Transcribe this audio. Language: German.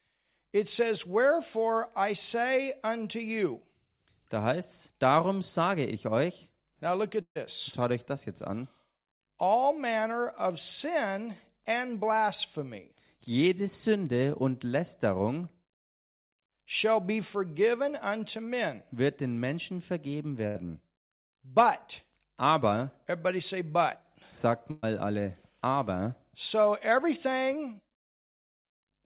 It says, Wherefore I say unto you. Da heißt darum sage ich euch. Now look at this. Schaut euch das jetzt an. All manner of sin and blasphemy. Jede Sünde und Lästerung shall be forgiven unto men. Wird den Menschen vergeben werden. But. Aber. Everybody say but. Sagt mal alle aber. So everything